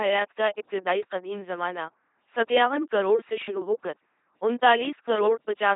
حیات کا ابتدائی قدیم زمانہ ستیاون کروڑ سے شروع ہو کر انتالیس کروڑ پچاس